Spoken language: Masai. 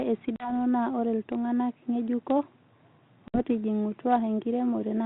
esidano naa ore iltungana ngéjuko ootijingutwa enkiremore